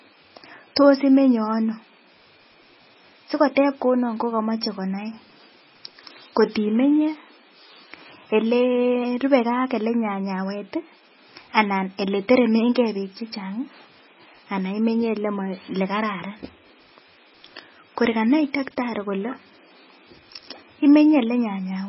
tos imenye ano, sikoteb kounon ko komoche konai ng'ot imenye elerupegen ak olenyanyawek anan eleteremengen beek chechang' anan imenye olekararan, kor kanai takatari kole imenye olenyanyawet